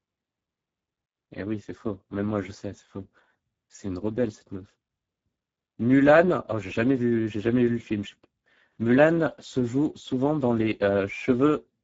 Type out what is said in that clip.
Eh oui, c'est faux. Même moi, je sais, c'est faux. C'est une rebelle, cette meuf. Mulan, oh, j'ai jamais vu, j'ai jamais vu le film. je Mulan se joue souvent dans les euh, cheveux.